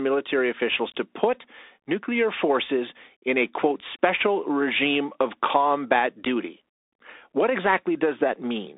military officials to put nuclear forces in a quote, special regime of combat duty. What exactly does that mean?